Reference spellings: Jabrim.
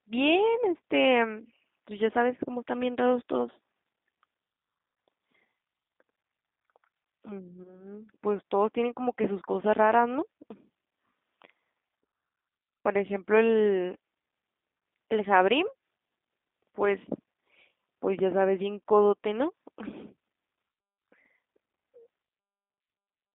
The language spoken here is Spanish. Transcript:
Bien, este, mm, pues ya sabes cómo están bien raros todos. Ujú, Pues todos tienen como que sus cosas raras, ¿no? Por ejemplo, el, el Jabrim, pues, pues ya sabes, bien codote, ¿no?